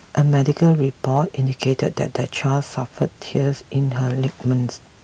a medical report indicated that the child suffered tears in her ligaments